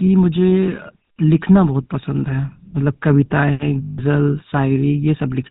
मुझे लिखना बहुत पसंद है मतलब कविताएं गजल शायरी ये सब लिखना